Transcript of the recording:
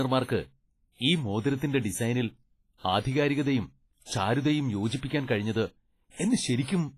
ഡിസൈനർമാർക്ക് ഈ മോതിരത്തിന്റെ ഡിസൈനിൽ ആധികാരികതയും, ചാരുതയും യോജിപ്പിക്കാൻ കഴിഞ്ഞത് എന്നെ ശരിക്കും